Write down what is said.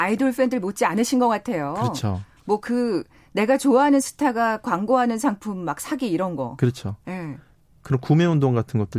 아이돌 팬들 못지 않으신 것 같아요. 그렇죠. 뭐 그 내가 좋아하는 스타가 광고하는 상품 막 사기 이런 거. 그렇죠. 예. 그런 구매 운동 같은 것들